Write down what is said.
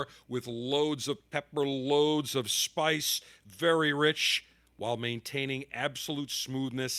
with loads of pepper, loads of spice, very rich, while maintaining absolute smoothness